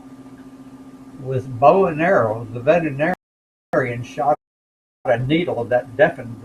With bow and arrow the veterinarian shot a needle that deafened